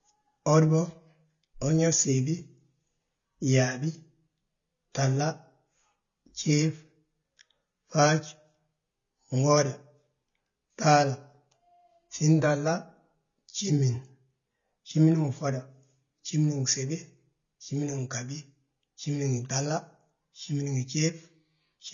bwodibo, unyaa gsiibi, yaabi, gtahla, gjiif, faaj, ngooda, gtahla, gjintahla gjimin, gjimin ngi ffoda gjimin ngi gsiibi, gjimin ngi ghabi gtahla, gjimin ngi gjiif,